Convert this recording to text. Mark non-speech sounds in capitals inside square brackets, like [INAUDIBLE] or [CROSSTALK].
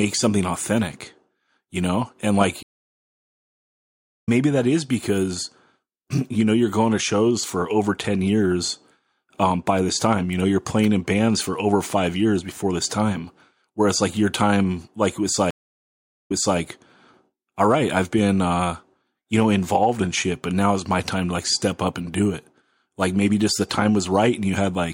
make something authentic? You know? And like maybe that is because [CLEARS THROAT] you know you're going to shows for over 10 years um, by this time. You know, you're playing in bands for over five years before this time. Whereas like your time, like it was like, all right, I've been, uh, you know, involved in shit, but now is my time to like step up and do it. Like maybe just the time was right and you had like